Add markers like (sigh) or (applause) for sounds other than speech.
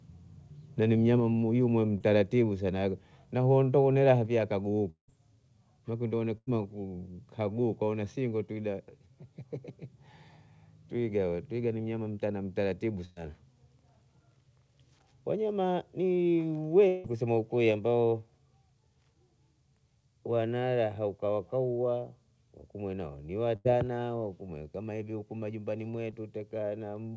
na ni mnyama yu mtaratibu sana na hundonela vyakahuguuka na ndo kama kahuguuka kaona singo (laughs) twiga ni mnyama mtana mtaratibu sana. Wanyama ni wengi kusema ukweli ambao wanala hawa kaukau wakumwena ni hatanatana wakumwena hivi majumbani mwetu tutakaa na mbu-